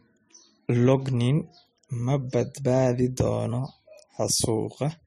longin ma badbaadi doono xasuuqa.